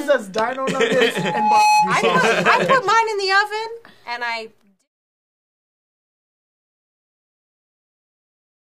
has dino nuggets and barbecue sauce. I put, mine in the oven, and I dip them in uh, sweet chili sauce from Trader Joe's. Do